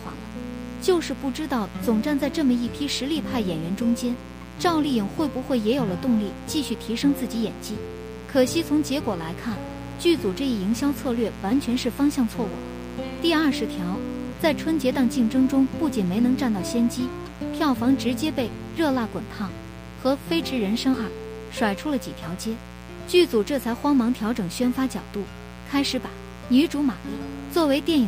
环了，就是不知道总站在这么一批实力派演员中间，赵丽颖会不会也有了动力继续提升自己演技？可惜从结果来看，剧组这一营销策略完全是方向错误了。第二十条，在春节档竞争中，不仅没能占到先机，票房直接被《热辣滚烫》和《飞驰人生二》甩出了几条街，剧组这才慌忙调整宣发角度，开始把女主玛丽作为电影